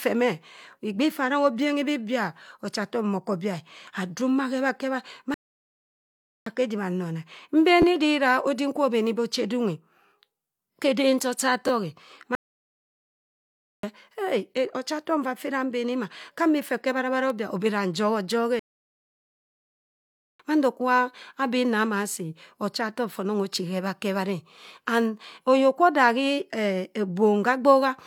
ffe mch e, igbi ffa arranghe obifenghi bi bya. Ochatok nvo oko bya e. Aduk ma khe bharr khebhar ake edibhi anona e. Mbeni di iwura odim kwo obeni bi mo chi edung e kha eden cha ochatok e mando E; ochatok. nwa ffi iwura mbeni ma a rong bi fe oke ebharr ebharr obya? Obi ihira njoho jini e. Mande kwa abi nna ama assi e ochatok fa anong ono chi ghebharri ghebharr e. And oyok kwo odaghi ehi ibom gha agboha